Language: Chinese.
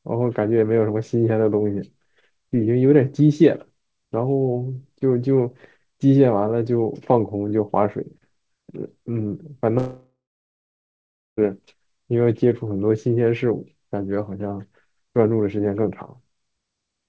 然后感觉也没有什么新鲜的东西，就已经有点机械了。然后就就机械完了就放空就划水，嗯，反式，因为接触很多新鲜事物，感觉好像专注的时间更长。